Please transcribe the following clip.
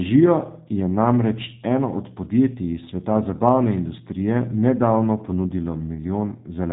režijo ji je namreč eno od podjetij iz sveta zabavne industrije nedavno ponudilo milijon